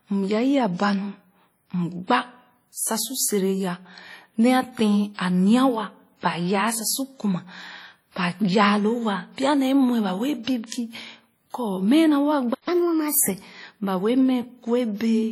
m yaah i abanu m gba sa su sere ya nee a tèn a nya wa ba yaah sa su kuma ba yaaloo wa pya nee mue ba wɛɛ bipgi kɔ mɛ naawo a gba nu a ma seh ba wɛɛ mɛ kuɛ bee